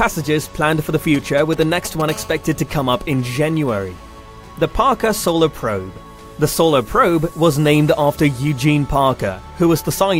passages planned for the future with the next one expected to come up in January the Parker Solar Probe. The solar probe was named after Eugene Parker, who was the scientist